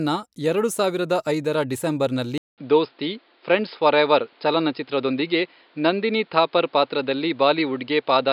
ತನ್ನಾ ಎರಡು ಸಾವಿರದ ಐದರ ಡಿಸೆಂಬರ್ನಲ್ಲಿ ದೋಸ್ತಿ, ಫ್ರೆಂಡ್ಸ್ ಫಾರೆವರ್ ಚಲನಚಿತ್ರದೊಂದಿಗೆ ನಂದಿನಿ ಥಾಪರ್ ಪಾತ್ರದಲ್ಲಿ ಬಾಲಿವುಡ್ಗೆ